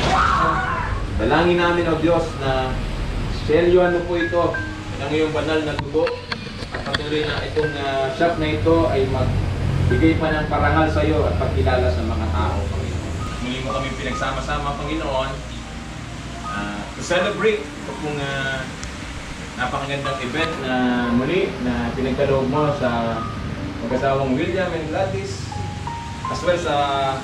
Dalangin namin o Diyos na selyuhan mo po ito ng iyong banal na dugo at patuloy na itong uh, shop na ito ay magbigay pa ng parangal sa iyo at pagkilala sa mga tao. Muli mo kami pinagsama-sama, Panginoon, uh, to celebrate kung uh, ah, napakagandang event na muli na pinagkaloob mo sa magkasawang William and Gladys as well sa